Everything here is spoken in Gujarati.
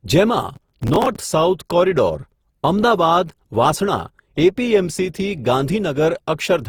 જેમાં, north south corridor, Ahmedabad Vasna, એપીએમસીથી, ગાંધી નગર અક્ષરધામ.